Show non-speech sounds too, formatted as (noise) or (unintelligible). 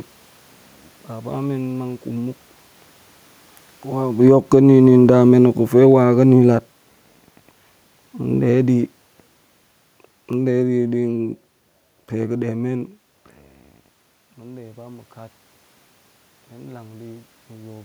baba men mang kum mu (unintelligible) nin nda men hok ga̱fe wa ga̱ nilat ma̱n ɗe di, ma̱n de di (unintelligible) pe ga̱ɗe men. Ma̱n ɗe ba ma̱ kat hen lan di hen yo